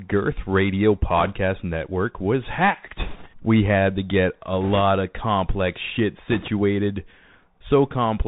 Girth Radio Podcast Network was hacked. We had to get a lot of complex shit situated. So complex,